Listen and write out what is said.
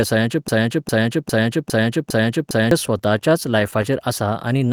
देसायाचें स्वताच्याच लायफाचेर आसा आनी